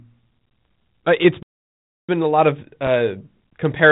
uh, it's been a lot of uh, comparisons